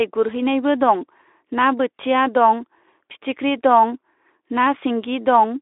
गुरहैनायबो दं, ना बोथिया दं, फिथिख्रि दं, ना सिंगि दं,